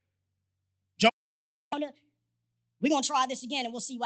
Jonah, we're going to try this again and we'll see what